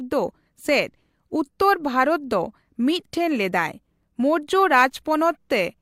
ᱥᱮᱪ ᱩᱛᱛᱚᱨ ᱵᱷᱟᱨᱚᱛ ᱫᱚ ᱢᱤᱫ ᱴᱷᱮᱱ ᱞᱮᱫᱟᱭ, ᱢᱳᱨᱡᱚ ᱨᱟᱡᱽᱯᱚᱱᱚᱛᱼᱮ